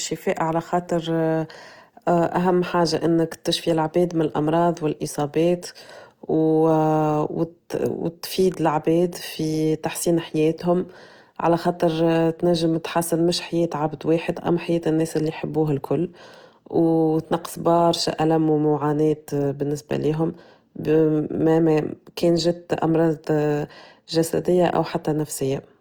الشفاء على خاطر أهم حاجة انك تشفي العباد من الأمراض والإصابات، و وت- وتفيد العباد في تحسين حياتهم، على خاطر تنجم تحسن مش حياة عبد واحد، ام حياة الناس اللي يحبوه الكل، وتنقص برشا ألم ومعاناة بالنسبة ليهم، ب ما ما كان جات أمراض جسدية أو حتى نفسية.